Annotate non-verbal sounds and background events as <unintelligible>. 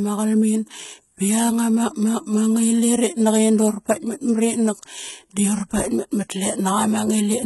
ma qalmin. Ba yiang ama <unintelligible> ngilitrak i dura paikmat mritnak de uraa paikmat mat letnaqa ma ngilitnak